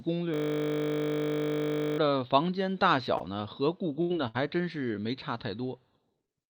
攻略的房间大小呢，和故宫的还真是没差太多。